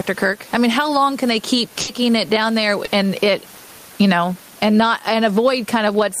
Dr. Kirk? I mean, how long can they keep kicking it down there and it, you know, and not and avoid kind of what's